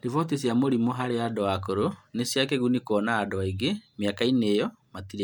Riboti cia mĩrimũ harĩ andũ akũrũ nĩ cia kĩguni kuona andũ aingĩ mĩaka inĩ iyo matirĩ